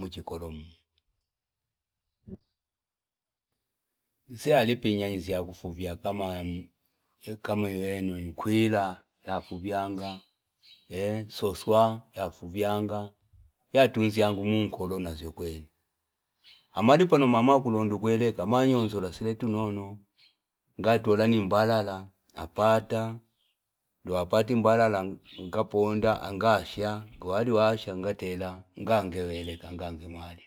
mchikolo, siyaipi na kusunziya kama kaam yo weni nkwila nakuvyanga, eh soswa yakuvyanga, yatunjunga mnkolo nanjwa kwene amali pano mma akulenda kweleka amanyanzora sile tunono nkatora i mbalala apata ndo apati mbalala ngaponda ng ngatela asha ngiwalisha ngatora ngali weleka ngangemwala.